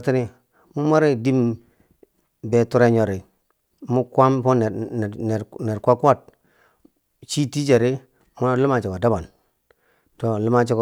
tine mwan mweri din bei ture nyori mwan kuwan fo ner ner ner ner kwankawa chi ticheri luma cheko dabang, to luma